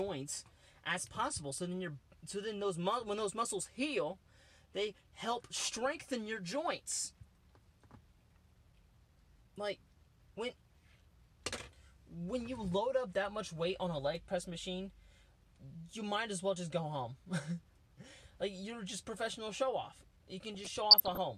joints as possible. So then your so then those when those muscles heal, they help strengthen your joints. Like, when, when you load up that much weight on a leg press machine, you might as well just go home. like, you're just professional show off. You can just show off at home